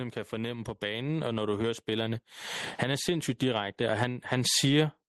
kan fornemme på banen, og når du hører spillerne. Han er sindssygt direkte, og han, han siger,